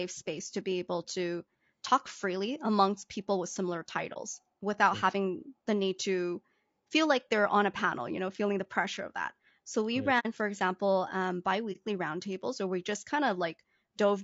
space to be able to talk freely amongst people with similar titles without having the need to feel like they're on a panel, you know, feeling the pressure of that. So we right. ran, for example, um, bi weekly roundtables where we just kind of like dove